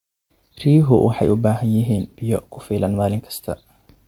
Riyuhu waxay u baahan yihiin biyo ku filan maalin kasta.